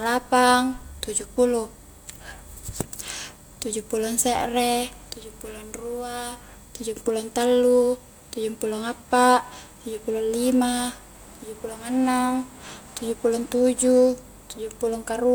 salapang tujung puluh, tujung pulo se're, tujung pulo rua, tujung pulo tallu, tujung pulo appa tujung pulo lima tujung pulo annang tujung pulo tuju, tujung pulo